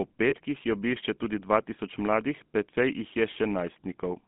Ob petkih jo obišče tudi dva tisoč mladih, precej jih je še najstnikov.